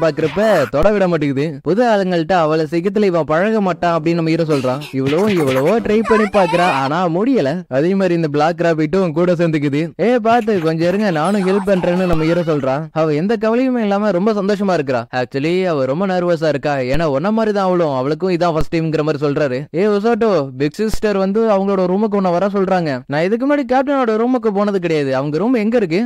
பாக்குறப்ப தொட விட மாட்டேங்குது புது ஆளுங்கள்ட்ட அவளை சீக்கிரத்துல இவன் பழக மாட்டான் அப்படின்னு நம்ம சொல்றான் இவ்வளோ இவ்வளவோ ட்ரை பண்ணி பாக்குறா ஆனா முடியல அதே மாதிரி இந்த பிளாக் ராபிட்டும் கூட சேர்ந்துக்குது ஏ பாத்து கொஞ்சம் இருங்க நானும் ஹெல்ப் பண்றேன்னு நம்ம ஹீரோ சொல்றான் அவ எந்த கவலையுமே இல்லாம ரொம்ப சந்தோஷமா இருக்கிறா ஆக்சுவலி அவ ரொம்ப நர்வஸா இருக்கா ஏன்னா உன்ன மாதிரி தான் அவளும் அவளுக்கும் இதான் ஃபர்ஸ்ட் டைம்ங்கிற மாதிரி சொல்றாரு ஏ ஒசோட்டோ பிக் சிஸ்டர் வந்து அவங்களோட ரூமுக்கு உன்ன வர சொல்றாங்க நான் இதுக்கு முன்னாடி கேப்டனோட ரூமுக்கு போனது கிடையாது அவங்க ரூம் எங்க இருக்கு